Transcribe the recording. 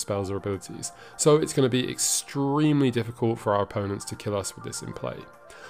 spells or abilities. So it's going to be extremely difficult for our opponents to kill us with this in play.